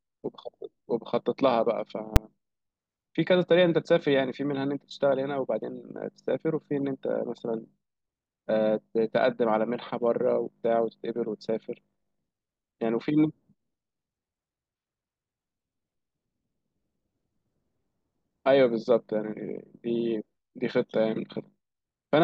وبخطط وبخطط لها بقى ف في كذا طريقه انت تسافر يعني في منها ان انت تشتغل هنا وبعدين تسافر وفي ان انت مثلا آه، ت- تقدم على منحة بره وبتاع وتتقبل وتسافر يعني وفي ايوه بالظبط يعني دي دي خطة يعني من الخطط